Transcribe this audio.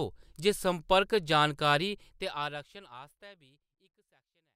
जे संपर्क जानकारी ते आरक्षण आस्तै बी इक सैक्शन